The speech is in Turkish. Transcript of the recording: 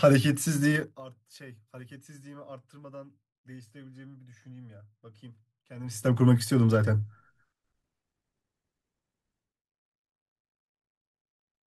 hareketsizliği art şey hareketsizliğimi arttırmadan değiştirebileceğimi bir düşüneyim ya. Bakayım. Kendim sistem kurmak istiyordum zaten.